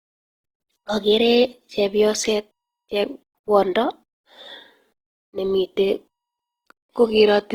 agere chepyoset nekwendo nemiten kogerati